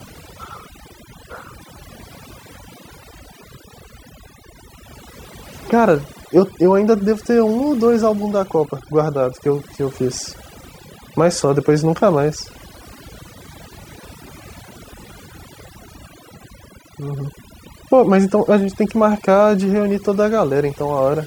Cara, eu, eu ainda devo ter um ou dois álbuns da Copa guardado que eu, que eu fiz. Mas só, depois nunca mais. Uhum. Pô, mas então a gente tem que marcar de reunir toda a galera, então, a hora.